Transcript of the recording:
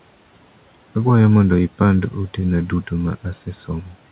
Akwayo mondo ipandd ote na duto ma asesomo.